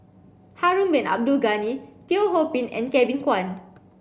Harun Bin Abdul Ghani Teo Ho Pin and Kevin Kwan